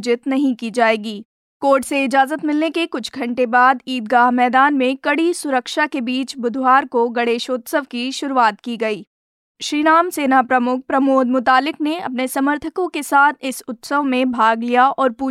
नहीं की जाएगी कोर्ट से इजाजत मिलने के कुछ घंटे बाद ईदगाह मैदान में कड़ी सुरक्षा के बीच बुधवार को गणेशोत्सव की शुरुआत की गई श्रीराम सेना प्रमुख प्रमोद मुतालिक ने अपने समर्थकों के साथ इस उत्सव में भाग लिया और